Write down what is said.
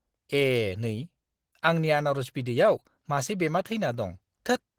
ए, नै! आंनि आनारस बिदैयाव मासे बेमा थैना दं, थोद!